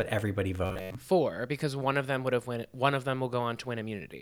everybody voting. Four, because one of them would have win. One of them will go on to win immunity